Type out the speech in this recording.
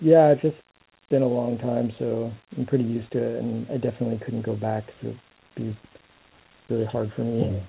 yeah, it's just been a long time, so I'm pretty used to it, and I definitely couldn't go back, so it'd be really hard for me.